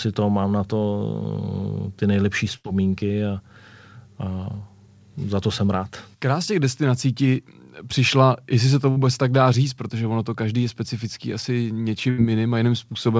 si to, mám na to eh, ty nejlepší vzpomínky a, a za to jsem rád. Krásných destinací ti přišla, jestli se to vůbec tak dá říct, protože ono to každý je specifický asi něčím jiným a jiným způsobem,